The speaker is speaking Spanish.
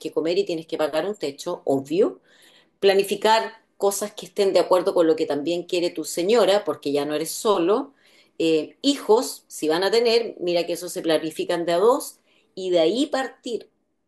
que comer y tienes que pagar un techo, obvio, planificar cosas que estén de acuerdo con lo que también quiere tu señora, porque ya no eres solo. Eh, hijos, si van a tener, mira que eso se planifican de a dos y de ahí partir,